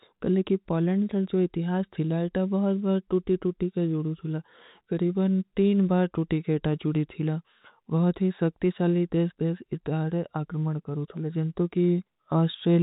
କଲିକି ପଲେଂଡର ଇତିହାସ ଥୀଲା, ଇତା ବହୁତ ବାର ଟୂଟୀ, ଟୂଟୀ କେ ଜୋଡୂ ଥୁଲା। କରୀବନ ତୀନ ବାର ଟୂଟୀ କେ ଇତା ଜୂଡୀ ଥୀଲା। ବହୁତ ହୀ ସକ୍ତି ଶାଲୀ ଦେଶ, ଦେଶ ଇତାରେ ଆଗ୍ରମନ କରୂ ଥୁଲେ। ଅସ୍ଟ୍ରେଲିଯା,